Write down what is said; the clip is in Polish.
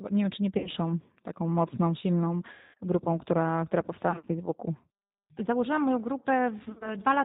chyba, nie wiem czy nie pierwszą taką mocną, silną grupą, która, która powstała na Facebooku. Założyłam moją grupę w, dwa lata